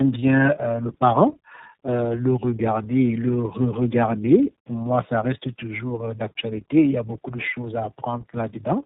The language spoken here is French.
bien euh, Le Parent, euh, le regarder et le re-regarder. Pour moi, ça reste toujours euh, d'actualité. Il y a beaucoup de choses à apprendre là-dedans,